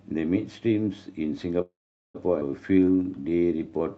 they mainstreams in Singapore a few day reporting